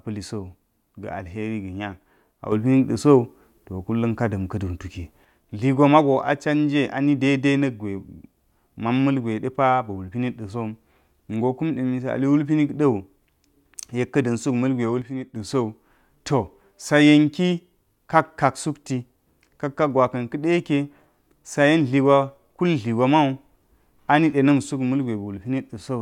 pa̱li sowu ga̱ alheri ga̱ nya, a wulpi nik ɗa̱so to kullu ka da̱n ka̱ dwu tuki dli gwa mago a cange ani dede na̱k gwe, man malgwe depa aba̱ wulpi nid da̱go. Ningo kumde misali kume wulpi nik ɗawu, yek ka̱ da̱n suk malgwe wulpi nidda̱so, sa yenki kakka sukti kakka gwaka̱n kaɗe yeke sayen dligwa, kuldligwa mawu anidena̱m suk malgwe ba̱ wulpi nidɗa̱